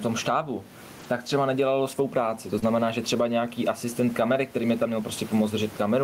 tom štábu, tak třeba nedělalo svou práci. To znamená, že třeba nějaký asistent kamery, který mi tam měl prostě pomoct držet kameru